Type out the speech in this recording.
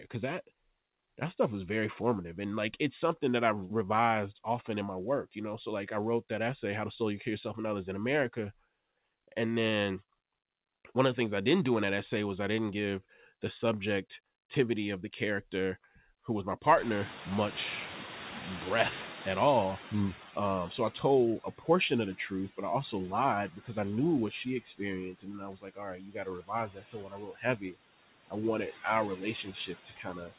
because that that stuff was very formative, and like, it's something that I've revised often in my work, you know. So like, I wrote that essay, "How to Slowly you Kill Yourself and Others in America," and then one of the things I didn't do in that essay was I didn't give the subjectivity of the character who was my partner much breath at all. Mm. Um, so I told a portion of the truth, but I also lied because I knew what she experienced. And then I was like, all right, you got to revise that. So when I wrote Heavy, I wanted our relationship to kind of